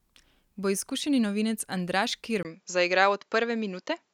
Bo izkušeni novinec Andraž Kirm zaigral od prve minute?